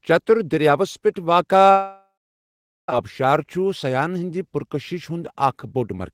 چتر دٔریاوَس پٮ۪ٹھ واقعہ آبشار چھُ سَیاحَن ہٕنٛدِ پُرکٔشش ہُنٛد اکھ بوٚڑ